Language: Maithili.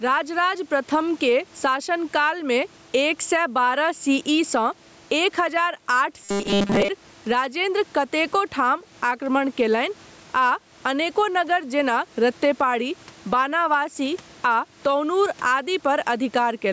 राजराज प्रथम के शासनकालमे एक सए बारह सी. इ.सँ एक हजार आठ सी.इ. धरि राजेन्द्र कतेको ठाम आक्रमण कयलनि आ अनेको नगर जेना रत्तेपाड़ी, बानावासी आ तौनूर आदि पर अधिकार